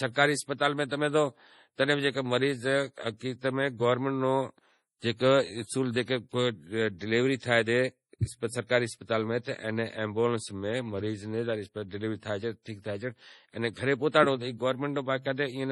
سرکاری اسپتال میں زے ڈلیوری تھائے تو گھرے پوہتا نو گورمینٹ نو